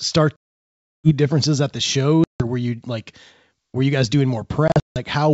start differences at the shows were you like were you guys doing more press? Like how